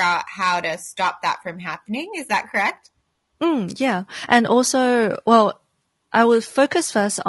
out how to stop that from happening. Is that correct? Mm, yeah, and also, well, I will focus first